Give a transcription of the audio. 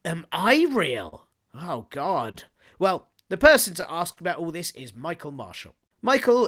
Am I real? Oh, God. Well, the person to ask about all this is Michael Marshall. Michael